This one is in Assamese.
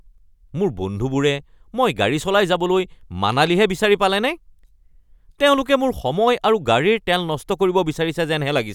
ভিতৰত মোৰ বন্ধুবোৰে মই গাড়ী চলাই যাবলৈ মানালীহে বিচাৰি পালেনে? তেওঁলোকে মোৰ সময় আৰু গাড়ীৰ তেল নষ্ট কৰিব বিচাৰিছে যেনহে